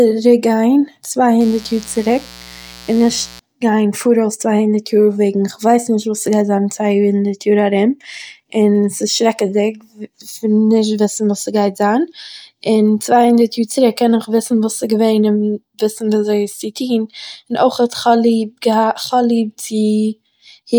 צוויי הונדערט יאר צוריק און נישט גיין פאראויס צוויי הונדערט יאר צוריק וועגן איך ווייס נישט וואס גייט זיין אין צוויי הונדערט יאר ארום און ס'איז שרעקעדיג צו נישט וויסן וואס ס'גייט זיין, און צוויי הונדערט יאר צוריק קען איך וויסן וואס ס'איז געווען און וויסן וואס צו טוהן, און אויכ'עט כ'האב ליב גע- כ'האב ליב צו